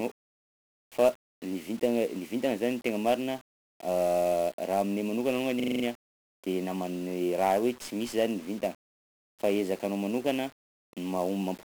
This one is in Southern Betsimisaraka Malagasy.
anao fa ny vintana ny vintana zany tegna marina raha aminay manokana alongany de naman'ny raha hoe tsy misy zany ny vitana fa ezaka anao manokana no maho- mampahomby